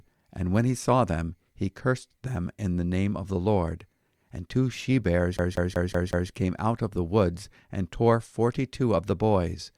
and when he saw them, he cursed them in the name of the Lord and two she bears came out of the woods and tore forty two of the boys.